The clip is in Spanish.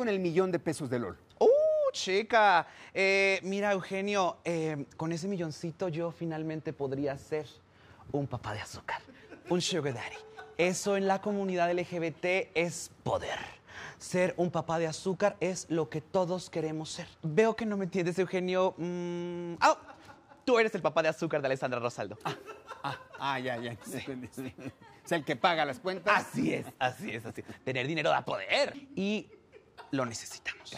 con el millón de pesos de LOL? ¡Uh, chica! Eh, mira, Eugenio, eh, con ese milloncito yo finalmente podría ser un papá de azúcar, un sugar daddy. Eso en la comunidad LGBT es poder. Ser un papá de azúcar es lo que todos queremos ser. Veo que no me entiendes, Eugenio. Mm, Tú eres el papá de azúcar de Alessandra Rosaldo. Ah. Ah, ah, ya, ya. Es el que paga las cuentas. Así es, así es, así Tener dinero da poder y lo necesitamos.